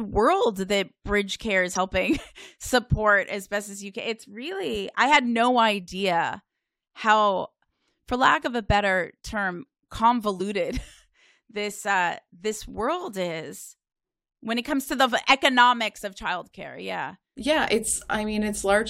world that Bridge Care is helping support as best as you can. It's really, I had no idea how, for lack of a better term, convoluted this uh, this world is when it comes to the economics of childcare. Yeah, yeah. It's, I mean, it's largely